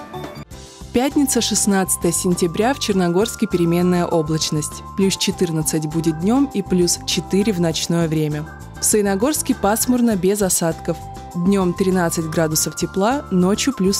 Пятница, 16 сентября, в Черногорске переменная облачность. Плюс 14 будет днем и плюс 4 в ночное время. В Саиногорске пасмурно, без осадков. Днем 13 градусов тепла, ночью плюс